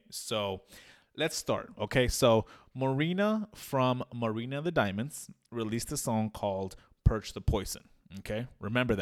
so let's start. Okay, so Marina from Marina the Diamonds released a song called Purge the Poison. Okay, remember